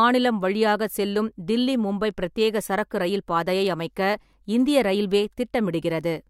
இம்மாநிலம் வழியாக செல்லும் தில்லி-மும்பை பிரத்யேக சரக்கு ரயில் பாதையை அமைக்க இந்திய ரயில்வே திட்டமிடுகிறது.